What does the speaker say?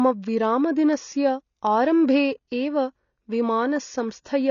विरामदिनस्य आरम्भे एव विमानसंस्थया